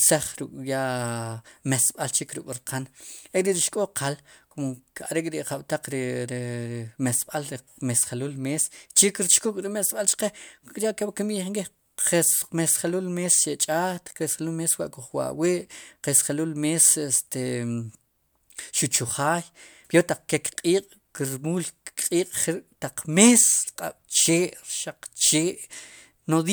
qmesaj ya ruk' mesb'al ruk' rqn e re ri xk'o qal are' k'ri' jab'taq ri mesb'al qesjelul mes che kirchkuj ri mesb'al chqe kepli kimb'iij nk'i qmesjelul mes xe'ch'aat qesjelul mees wa' kuj wa wi' qesjelul mes este xuq chujaay peor taq ke kq'iiq kirmuul kq'iiq jnik'taq mees rq'ab' chee rxaq chee